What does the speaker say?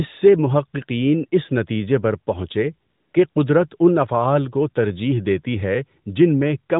اس سے محققین اس نتیجے پر پہنچے کہ قدرت اُن افعال کو ترجیح دیتی ہے جن میں کم